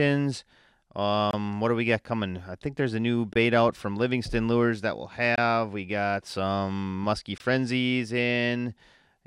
Innovations. Um, what do we got coming? I think there's a new bait out from Livingston Lures that we'll have. We got some Musky Frenzies in